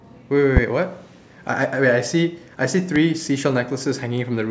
wait wait wait what I wait I I see three seashell necklaces hanging from the